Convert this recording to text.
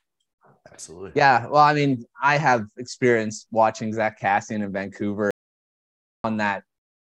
Absolutely. Yeah. Well, I mean, I have experience watching Zack Kassian in Vancouver. on that,